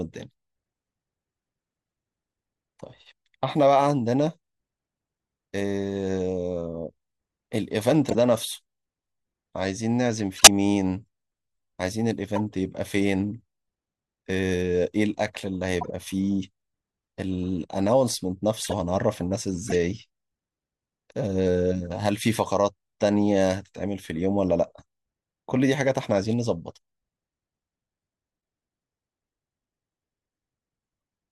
الدنيا طيب إحنا بقى عندنا آه الإيفنت ده نفسه عايزين نعزم فيه مين؟ عايزين الإيفنت يبقى فين؟ آه إيه الأكل اللي هيبقى فيه؟ الأناونسمنت نفسه هنعرف الناس إزاي؟ آه، هل في فقرات تانية هتتعمل في اليوم ولا لأ كل دي حاجات احنا عايزين نظبطها